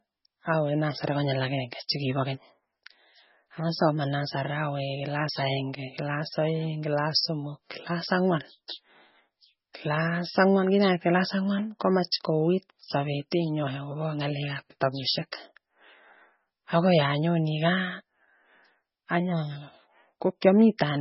awe nasar konyil akenge chikipo keny, asoman nasar aweee kilas aeng'e kilas aeng' kilas somok kilas ang'wan, kinait kilas ang'wan komach ko uuit sapet ang' yoe akopa ng'alek ap kitapushek, akoi anyoni kaa. anya ko kyamitanei